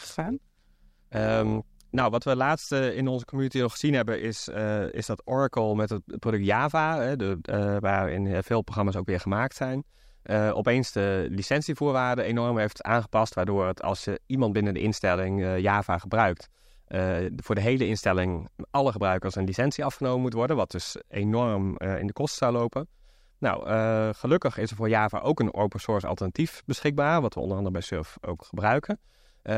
gegaan? Ehm, nou, wat we laatst in onze community al gezien hebben, is, is dat Oracle met het product Java, hè, de, waarin veel programma's ook weer gemaakt zijn, opeens de licentievoorwaarden enorm heeft aangepast, waardoor het als je iemand binnen de instelling Java gebruikt, eh, voor de hele instelling alle gebruikers een licentie afgenomen moet worden, wat dus enorm eh, in de kosten zou lopen. Nou, eh, gelukkig is er voor Java ook een open source alternatief beschikbaar, wat we onder andere bij Surf ook gebruiken.